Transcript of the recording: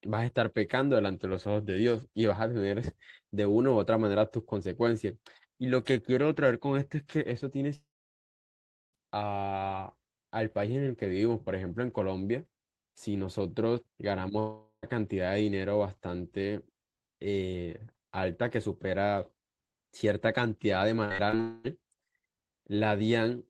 vas a estar pecando delante de los ojos de Dios y vas a tener de una u otra manera tus consecuencias. Y lo que quiero traer con esto es que eso tiene a, al país en el que vivimos. Por ejemplo, en Colombia, si nosotros ganamos cantidad de dinero bastante eh, alta que supera cierta cantidad de manera anual, la DIAN